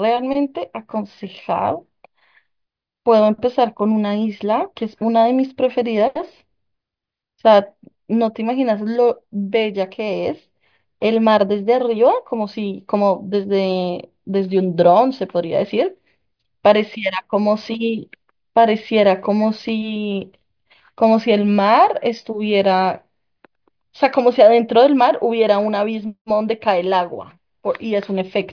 realmente aconsejar. Puedo empezar con una isla que es una de mis preferidas. O sea, no te imaginas lo bella que es. El mar desde arriba, como si, como desde, desde un dron, se podría decir Pareciera como si, pareciera como si, como si el mar estuviera, o sea, como si adentro del mar hubiera un abismo donde cae el agua, por- y es un efecto,